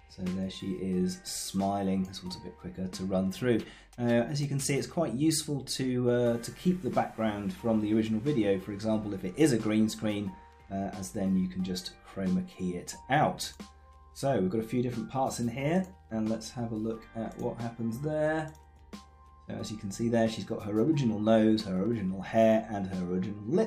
So there she is smiling. This one's a bit quicker to run through. Uh, as you can see, it's quite useful to, uh, to keep the background from the original video. For example, if it is a green screen, uh, as then you can just chroma key it out. So we've got a few different parts in here and let's have a look at what happens there. So as you can see there, she's got her original nose, her original hair and her original